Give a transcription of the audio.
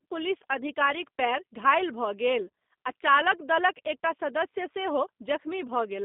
police अधिकारीक पयर, घाहिल भऽ गेल आ चालक दलक एकटा सदस्य सेहो, जख्मी भऽ